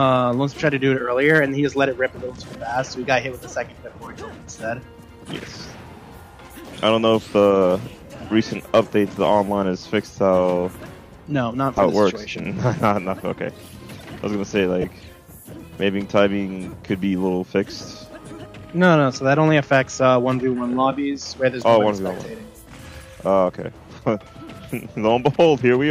uh, Lonesome tried to do it earlier, and he just let it rip a little too fast, so he got hit with the second hit instead. Yes. I don't know if the recent update to the online has fixed how... No, not how it works. not, not, okay. I was gonna say, like, maybe timing could be a little fixed. No, no, so that only affects uh, 1v1 lobbies where there's no oh, spectating. Oh, okay. Lo and behold, here we